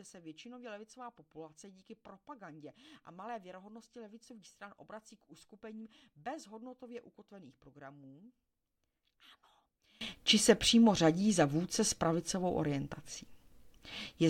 se většinově levicová populace díky propagandě a malé věrohodnosti levicových stran obrací k uskupením bez hodnotově ukotvených programů, ano. Či se přímo řadí za vůdce s pravicovou orientací. Je